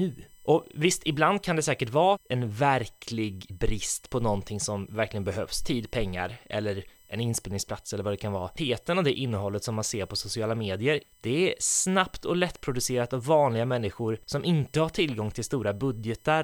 Och visst, ibland kan det säkert vara en verklig brist på någonting som verkligen behövs, tid, pengar eller en inspelningsplats eller vad det kan vara. Heten av det innehållet som man ser på sociala medier, det är snabbt och lättproducerat av vanliga människor som inte har tillgång till stora budgetar